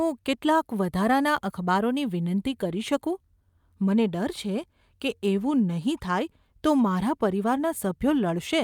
હું કેટલાક વધારાના અખબારોની વિનંતી કરી શકું? મને ડર છે કે એવું નહીં થાય તો મારા પરિવારના સભ્યો લડશે.